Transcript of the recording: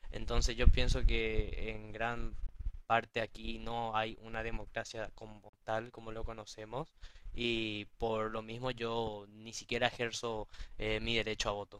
Entonces yo pienso que en gran parte aquí no hay una democracia como tal, como lo conocemos, y por lo mismo yo ni siquiera ejerzo eh, mi derecho a voto.